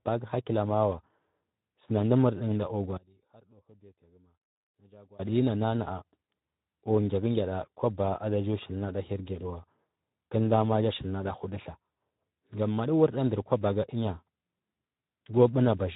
pa, a ngɚ go hakila ma. a wa sɚ mdandɚ mɚr ɗin nda o gwa, adi har ɗa lɚbiya piy ga maa na ja gwa, adi ni na nara na. a o gyakɚgya ɗa kwaba ada jo shilna ɗa hirgyaɗi wa kɚl nda ma. a ja shil na hudɚ tla gam ma ɗi wur ɗa ndɚr kwabo ga ɚnya go ɓɚ na bazhɚ